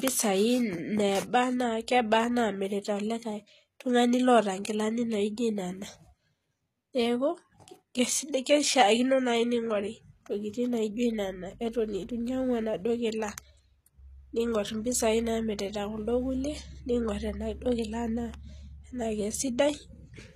ineba naa kebaa inemirita oleng oltungani loota inkilani naijo nena ningor tenaa